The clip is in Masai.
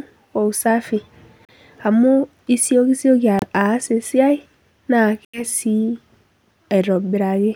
oo usafi, amuu isiokizioki aas esiai naa keyas sii aitobiraki